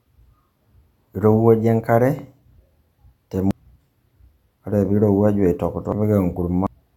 Irowuajie enkare te ore piirowuaju aitokitok nipik enkurma